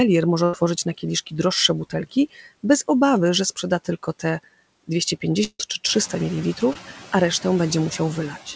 może otworzyć na kieliszki droższe butelki bez obawy, że sprzeda tylko te 250 czy 300 ml, a resztę będzie musiał wylać.